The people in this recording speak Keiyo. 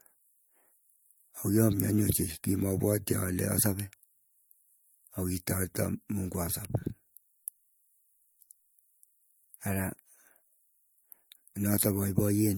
kigiamianii ochei. Kimopuatii ale asope akokitoreta mungu asop. Ara totok paipayet